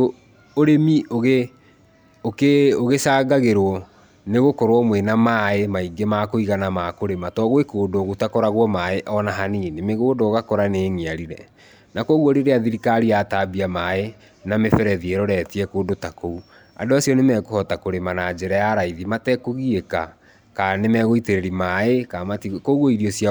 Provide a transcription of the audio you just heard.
ũrĩmi ũgĩ ũkĩ ũgĩcangagĩrwo nĩgũkorwo mwĩna maĩ maingĩ makũigana na ma kũrĩma tondũ gwĩ kũndũ gũtakoragwo maĩ onahanini, mĩgũnda ugakora nĩniarire na kogũo rĩrĩa thirikari yatambia maĩ na mĩberethi ĩroretie kũndũ ta kũu andũ acio nĩmekuhota kũrĩma ona njĩra ya raithi matekũgiĩka kana nĩmegũitĩrĩria maĩ kana mati koguo irio cia